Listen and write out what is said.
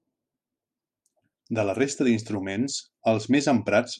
De la resta d'instruments, els més emprats